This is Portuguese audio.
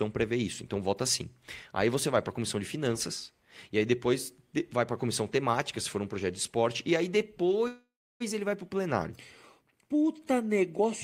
prevê isso, então vota sim. Aí você vai para a Comissão de Finanças, e aí depois vai para a Comissão Temática, se for um projeto de esporte, e aí depois ele vai para o plenário. Puta negócio